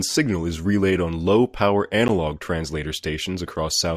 signal is relayed on low-power analog translator stations across